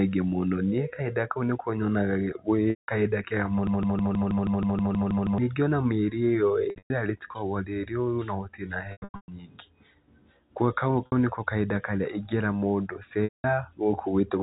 maingĩ mũno. Niĩ kahinda kau nĩko nyonaga kwĩ kahinda kega mũno ningĩ ona mĩeri ĩyo rĩera rĩtikoragwo rĩ rĩũru na gũtirĩ na heho nyingĩ, kuoguo kau nĩko kahinda karĩa ingĩra mũndũ cera gũkũ gwitũ